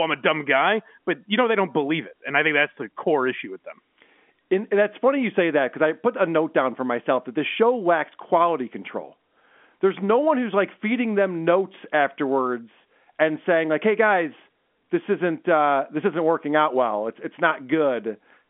I'm a dumb guy," but you know they don't believe it, and I think that's the core issue with them. And that's funny you say that because I put a note down for myself that the show lacks quality control. There's no one who's like feeding them notes afterwards and saying like, "Hey guys, this isn't uh, this isn't working out well. It's it's not good."